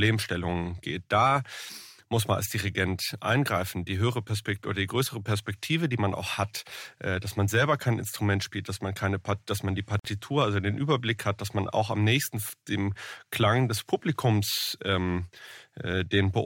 Problemstellungen geht. Da muss man als Dirigent eingreifen. Die höhere Perspektive oder die größere Perspektive, die man auch hat, äh, dass man selber kein Instrument spielt, dass man keine, dass man die Partitur, also den Überblick hat, dass man auch am nächsten dem Klang des Publikums ähm, äh, den